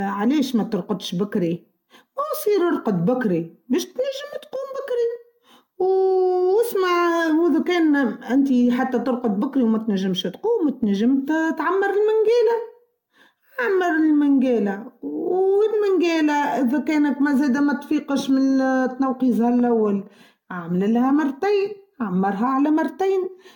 عليش ما ترقدش بكري او صير إرقد بكري مش تنجم تقوم بكري واسمع وذو كان انتي حتى ترقد بكري وما تنجمش تقوم تنجم تعمر المنجالة اعمر المنجالة والمنجالة اذا كانك ما زادها ما تفيقش من تنوقزها الاول اعمل لها مرتين اعمرها على مرتين.